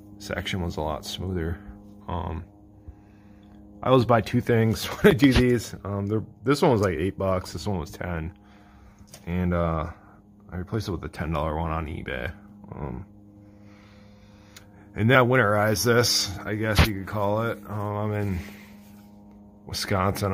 this action was a lot smoother. Um, I always buy two things when I do these. Um, this one was like eight bucks. This one was ten, and uh, I replaced it with a ten dollar one on eBay. Um, and then I winterized this, I guess you could call it. Um, I'm in Wisconsin.